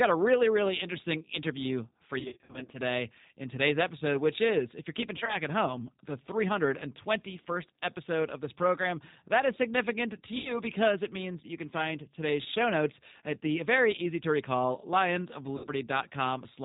got a really, really interesting interview for you coming today in today's episode, which is, if you're keeping track at home, the 321st episode of this program. That is significant to because it means you can find today's show notes at the very easy to recall lionsofliberty.com